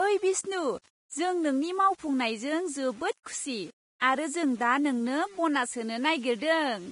ओइ विष्णु, जों नोंनि मावफुंनायजों जोबोद खुसि आरो जों दा नोंनो ब'नास होनो नागिरदों।